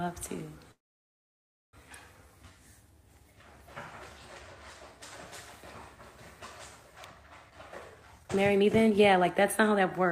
love to. Marry me then? Yeah, like that's not how that